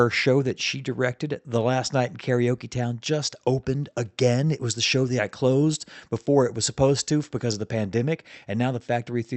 show that she directed, The Last Night in Karaoke Town, just opened again. It was the show that I closed before it was supposed to because of the pandemic. And now the Factory